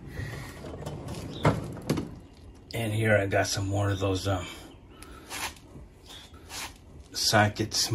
here I got some more of those um, sockets,